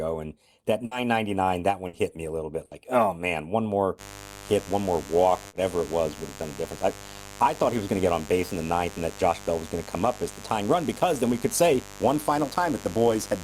ago. And that 999, that one hit me a little bit like, oh man, one more hit, one more walk, whatever it was would have done the difference. I, I thought he was going to get on base in the ninth and that Josh Bell was going to come up as the tying run because then we could say one final time that the boys had battled